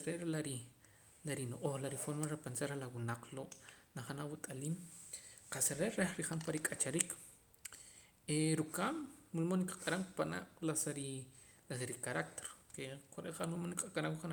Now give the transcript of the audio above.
re' la ri rino'ooj la riforma reh la pensar reh la wunaq loo' najaam nawat'aliim qa'sa re' reh rajaam pan rik'achariik ee rukab' lo único ke q'aram panaa' la si la si ricarácter ke kore'eet han lo único ke wulmood q'aram la janaj